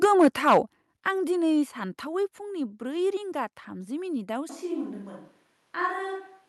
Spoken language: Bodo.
गोमोथाव! आं दिनै सानथावै फुंनि ब्रै रिंगा थामजि मिनिटआव सिरि मोनदोंमोन आरो बै